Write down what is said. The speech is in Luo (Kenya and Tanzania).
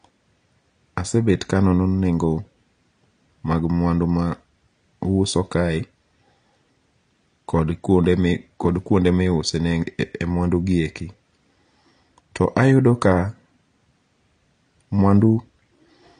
asebet ka anono nengo' mag mwandu ma uhuso kae kod kuonde miuse e mwandugi eki, to ayudo ka mwandugi